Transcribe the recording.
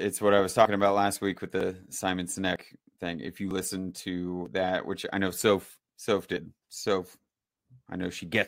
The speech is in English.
it's what I was talking about last week with the Simon Sinek thing. If you listen to that, which I know Soph Soph did, Soph, I know she gets